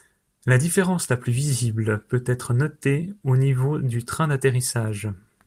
La différence la plus visible peut-être notée au niveau du train d'atterrissage.